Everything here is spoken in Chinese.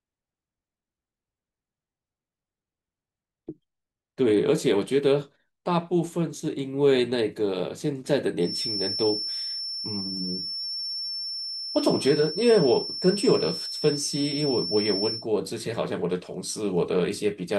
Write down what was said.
对，而且我觉得大部分是因为那个现在的年轻人都，嗯，我总觉得，因为我根据我的分析，因为我我也问过之前好像我的同事，我的一些比